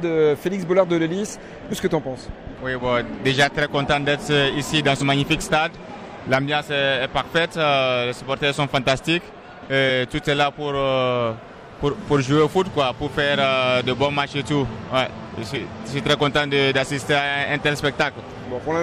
de Félix Bollard de l'Hélice. ce que tu en penses. Oui, bon, déjà très content d'être ici dans magnifique stade. L'ambiance est, parfaite, les supporters sont fantastiques. Et tout est là pour pour, jouer au foot, quoi, pour faire euh, de bons matchs et tout. je, suis, très content d'assister à un, tel spectacle. pour le